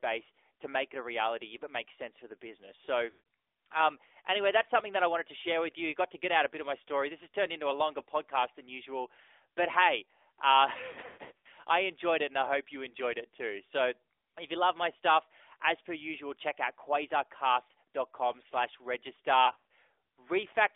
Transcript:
base to make it a reality if it makes sense for the business. So um, anyway, that's something that I wanted to share with you. Got to get out a bit of my story. This has turned into a longer podcast than usual, but hey, uh, I enjoyed it and I hope you enjoyed it too. So if you love my stuff, as per usual, check out quasarcast.com slash register. Refactor